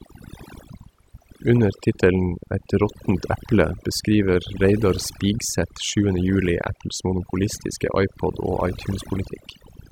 Under tittelen "Et råttent eple" beskriver Reidar Spigseth 7. juli Apples monopolistiske iPod- og iTunes-politikk.